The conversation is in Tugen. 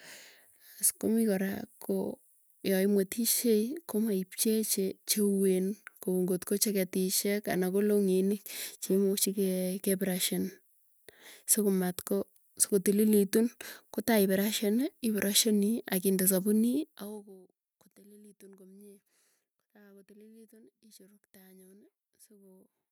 aas komii kora, ko yaimwetishei komai pchee che cheuen ko ngotko jeketishek ana ko long'inik cheimuchi kee kebrashan. Soko matko sokotililituin kotai ibrashani ibrashanii akinde sapunii ako ko kotililitun komie kakotililitun ichurukte anyun sukoo.